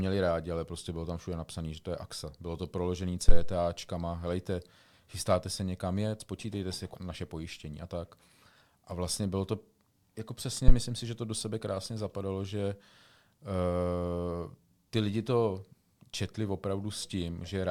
měli rádi, ale prostě bylo tam všude napsané, že to je AXA. Bylo to proložené CETAčkama, helejte, chystáte se někam jet, počítejte si, kolik naše pojištění a tak. A vlastně bylo to, jako přesně, myslím si, že to do sebe krásně zapadalo, že uh, ty lidi to četli opravdu s tím, že